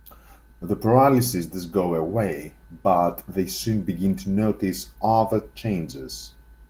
The paralysis does go away, but they soon begin to notice other changes.